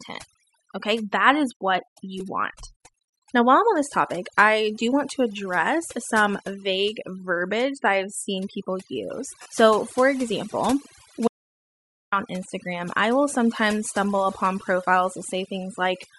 Okay, that is what you want. Now, while I'm on this topic, I do want to address some vague verbiage that I've seen people use. So, for example, when around Instagram, I will sometimes stumble upon profiles that say things like,